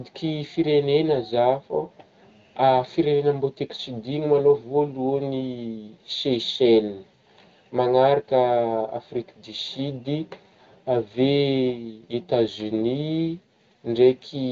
firenegna zah fô, a firegnena mbô tiako tsidihagna ma lô, voalohany Seychelles manaraka Afriky du Sudy avy eo Etats Unies ndraiky